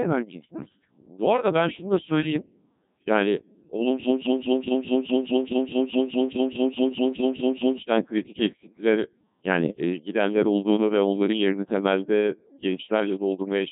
vermeyeceksin artık. Bu arada ben şunu da söyleyeyim. Yani olumsuz bench'ten kritik eksikler yani e, gidenler olduğunu ve onların yerini temelde gençlerle doldurmaya